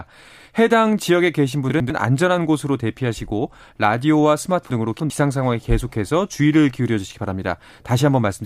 해당 지역에 계신 분들은 안전한 곳으로 대피하시고 라디오와 스마트폰 등으로 기상 상황에 계속해서 주의를 기울여 주시기 바랍니다. 다시 한번